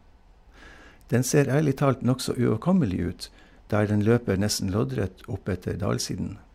Den ser ærlig talt nokså uoverkommelig ut, der den løper nesten loddrett oppetter dalsiden.